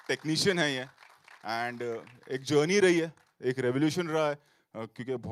technician हैं ये and uh, एक जर्नी रही है एक रेवोल्यूशन रहा है क्योंकि